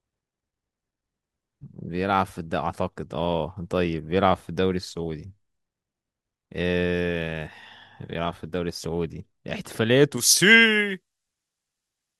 بيلعب في الد... اعتقد اه طيب بيلعب في الدوري السعودي إيه... بيلعب في الدوري السعودي احتفالاته سي